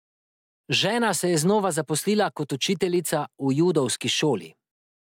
Žena se je znova zaposlila kot učiteljica v judovski šoli.